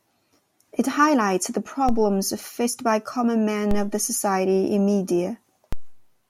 It highlights the problems faced by common man of the society in media.